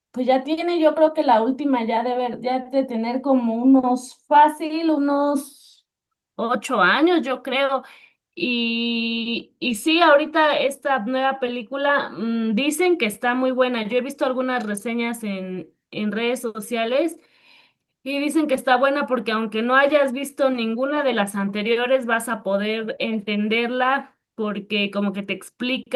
pues ya tiene, yo creo que la última ya de ver, ya de tener como unos fácil, unos ocho años, yo creo. Y, y sí, ahorita esta nueva película, mm, dicen que está muy buena. Yo he visto algunas reseñas en, en redes sociales y dicen que está buena porque aunque no hayas visto ninguna de las anteriores, vas a poder entenderla porque como que te explican